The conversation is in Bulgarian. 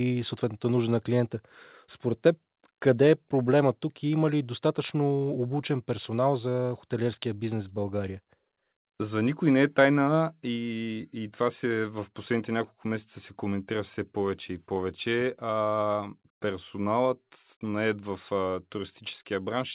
съответната нужда на клиента. Според теб, къде е проблема тук и има ли достатъчно обучен персонал за хотелиерския бизнес в България? За никой не е тайна и, и това се в последните няколко месеца се коментира все повече и повече. А, персоналът наед в а, туристическия бранш